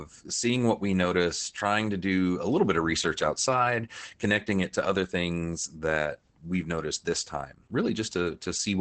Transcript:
seeing what we notice, trying to do a little bit of research outside, connecting it to other things that we've noticed this time, really just to, to see